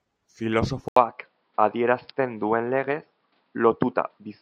Filosofoak adierazten duen legez, lotuta